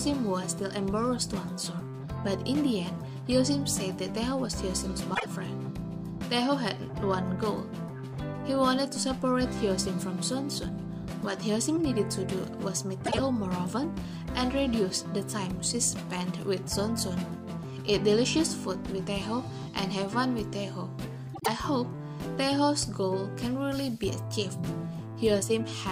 Hyosim was still embarrassed to answer, but in the end, Hyosim said that Teo was Hyosim's boyfriend. Teo had one goal. He wanted to separate Hyosim from Sunsun. What Hyosim needed to do was meet more often and reduce the time she spent with sun Son. Eat delicious food with Teo and have fun with Teo. I hope Teo's goal can really be achieved. Hyosim